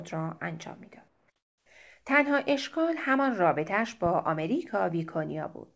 را انجام میداد تنها اشکال همان رابطش با آمریکا ویکونیا بود